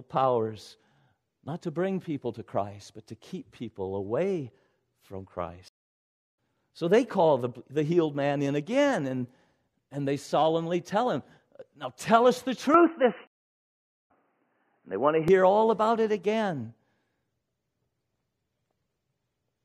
powers, not to bring people to Christ, but to keep people away from Christ. So they call the, the healed man in again, and, and they solemnly tell him, Now tell us the truth this And they want to hear all about it again.